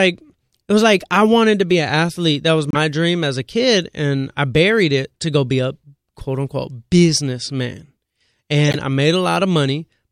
like it was like I wanted to be an athlete. That was my dream as a kid, and I buried it to go be a quote unquote businessman. And I made a lot of money,